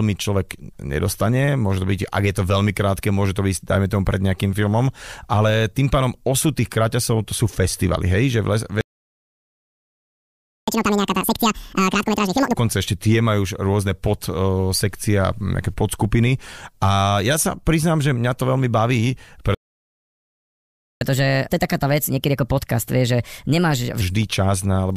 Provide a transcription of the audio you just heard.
človek nedostane. Môže to byť, ak je to veľmi krátke, môže to byť, dajme tomu, pred nejakým filmom. Ale tým pánom osu tých kráťasov to sú festivaly, hej? Že vles, väčšinou tam je nejaká tá sekcia uh, eh, krátkometrážnych filmov. Dokonca ešte tie majú už rôzne podsekcia, uh, hm, nejaké podskupiny. A ja sa priznám, že mňa to veľmi baví, pretože to je taká tá vec, niekedy ako pod podcast, vie, že nemáš vždy čas na, alebo